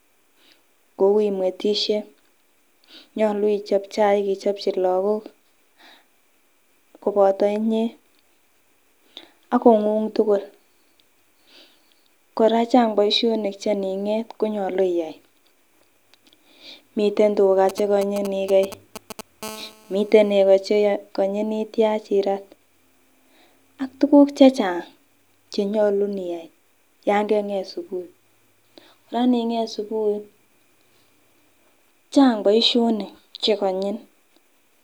kou imwetisie, nyolu ichop chaik ichopchi lakok koboto inyee ak kong'ung tugul, kora chang boisionik che ining'et konyolu iyai, miten tuga chekonyin ikei miten nego chekonyin ityach irat ak tuguk chechang chenyolu iyai yan keng'et subui. Kora ining'et subui chang boisionik chekonyin